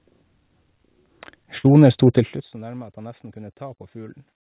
Sjoner sto til slutt så nærme at han nesten kunne ta på fuglen.